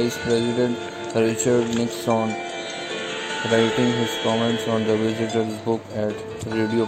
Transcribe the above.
Vice President Richard Nixon writing his comments on the visitors book at Radio